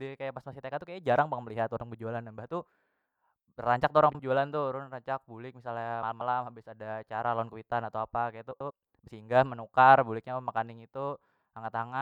sd kaya pas masih tk tu kaya nya jarang pang melihat orang bejualan. Mbah tu rancak tu orang bejualan tu ulun rancak bulik misalnya malam habis ada acara lawan kuitan atau apa ketu besinggah menukar buliknya memakani ngitu hangat- hangat